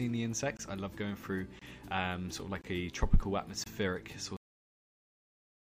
the insects. I love going through um, sort of like a tropical atmospheric sort seeing